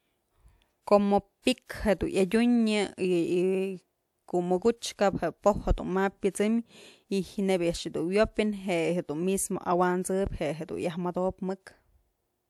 Como pi'ik jedun adyunyë y kumukuch kap je'e po'oj jedun ma pyësëm ij y nëbyë a'ax dun wyopyë je'e jedun mismo awansëbyë je'e jedun yaj mëdob mëk.